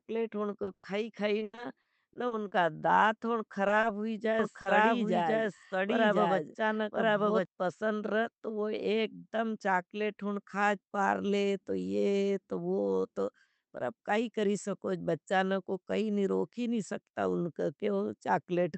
चाकलेट होने को खाई खाई ना, न उनका दाथ होने खराब हुई जाए, सड़ी जाएज। पर अब बच्चाना को बहुत पसंद रहता हो, वो एकड़म चाकलेट होने खाई पार ले, तो ये, तो वो तो, पर अब काई करी सको जी, बच्चाना को काई नी रोखी नी सकता उनका, कि वो चाकलेट